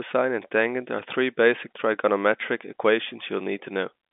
cosine and tangent are three basic trigonometric equations you'll need to know.